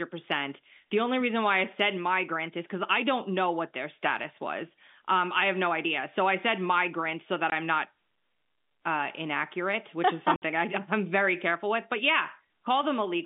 100%. The only reason why I said migrant is because I don't know what their status was. Um, I have no idea. So I said migrant so that I'm not uh, inaccurate, which is something I, I'm very careful with. But yeah, call them illegals